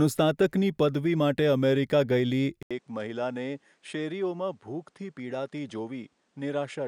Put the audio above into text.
અનુસ્નાતકની પદવી માટે અમેરિકા ગયેલી એક મહિલાને શેરીઓમાં ભૂખથી પીડાતી જોવી નિરાશાજનક